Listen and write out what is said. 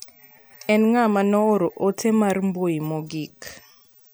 En ng'ama ne ooro ote mar mbui mogik.